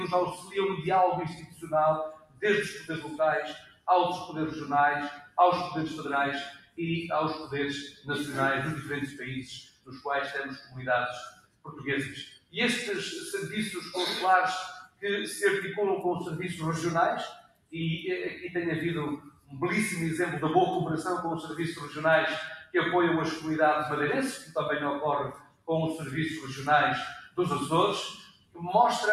nos auxiliam no diálogo institucional, desde os poderes locais aos poderes regionais, aos poderes federais e aos poderes nacionais dos diferentes países nos quais temos comunidades portuguesas. E estes serviços consulares que se articulam com os serviços regionais, e aqui tem havido um belíssimo exemplo da boa cooperação com os serviços regionais que apoiam as comunidades madeirenses, que também ocorre com os serviços regionais dos Açores, mostra